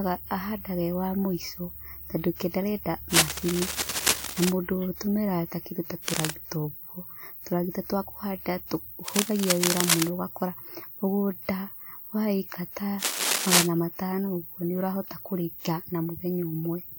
ahandaga e wa mũico, tondũ ke ndarenda macini, na mũndũ ũtũmĩraga ta kĩndũ ta tũragita ũguo, tũragita twa kũhanda tũhũthagia wĩra mũno ũgakora mũgũnda wa ĩka ta magana matano ũguo nĩ ũrahota kũrĩka na mũthenya ũmwe.